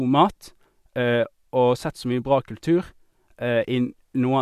mat og sett så mye bra kultur in noe